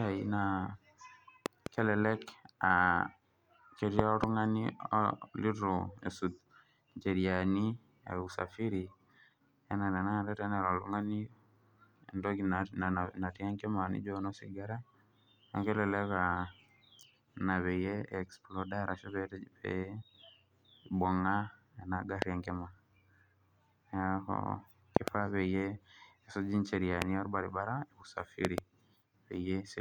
naa ebaiki neetii oltungani litu esj injeriani e usafifiri ebaiki neetii oltungani ookito osigara neeku ebaki naa ninye oibungie neeku kifaa nesuji injeriani enaa enetiu